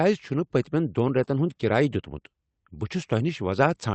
کیٛاز چھنہٕ پٔتمین دۄن ریتن ہُند کرایہ دیُتمت؟ بہٕ چھس تۄہہ نشہ وضاحت